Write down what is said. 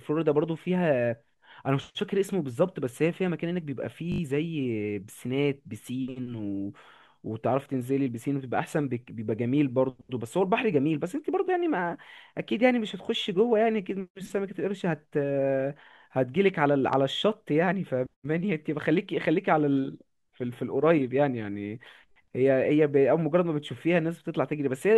فلوريدا برضه فيها انا مش فاكر اسمه بالظبط بس هي فيها مكان هناك بيبقى فيه زي بسينات بسين وتعرفي تنزلي البسين وتبقى احسن بك- بيبقى جميل برضه بس هو البحر جميل بس انت برضه يعني ما اكيد يعني مش هتخشي جوه يعني اكيد مش سمكة القرش هت هتجيلك على ال... على الشط يعني فماني انت بخليكي خليكي على ال... في ال... في القريب يعني يعني هي هي ب... أول مجرد ما بتشوفيها الناس بتطلع تجري بس هي